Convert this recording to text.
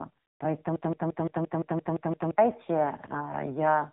Поэтому приезжайте, а, я